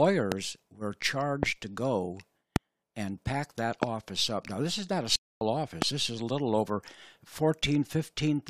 lawyers were charged to go and pack that office up. Now, this is not a small office. This is a little over 14, 15,000